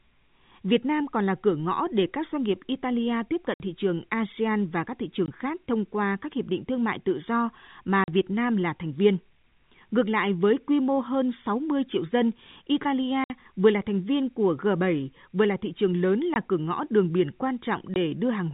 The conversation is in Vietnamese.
Việt Nam còn là cửa ngõ để các doanh nghiệp Italia tiếp cận thị trường ASEAN và các thị trường khác thông qua các hiệp định thương mại tự do mà Việt Nam là thành viên. Ngược lại với quy mô hơn 60 triệu dân, Italia vừa là thành viên của G7, vừa là thị trường lớn là cửa ngõ đường biển quan trọng để đưa hàng